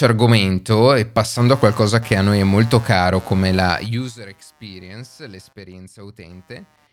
argomento e passando a qualcosa che a noi è molto caro come la user experience, l'esperienza utente,